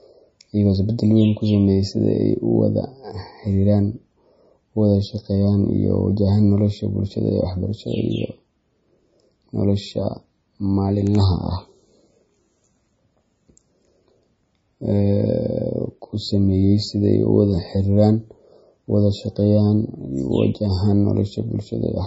iyagoo isbeddel weyn ku sameeyay sida ay u wada xiriiraan, u wada shaqeeyaan, iyo u wajahaan nolosha bulshada ee waxbarashada iyo nolosha maalinlaha